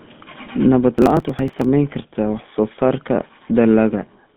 Nabad la'aantu waxay saameyn kartaa wax soo saarka dalagga.